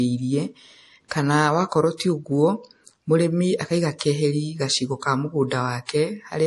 ĩrigicĩirie, kana wakorwo ti ũguo, mũrĩmi akaiga keheri gacigo ka mũgũnda wake harĩa